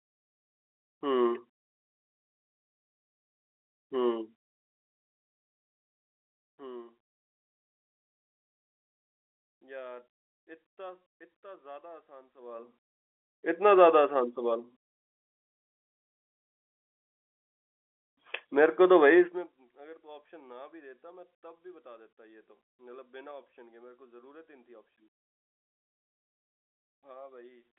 हम्म हम्म हम्म यार इतना इतना ज्यादा आसान सवाल इतना ज्यादा आसान सवाल मेरे को तो भाई इसमें अगर तू ऑप्शन ना भी देता मैं तब भी बता देता ये तो मतलब बिना ऑप्शन के मेरे को जरूरत ही नहीं थी ऑप्शन की हाँ भाई